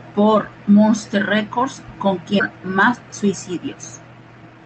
por Munster Records con quienes "Más suicidios!!!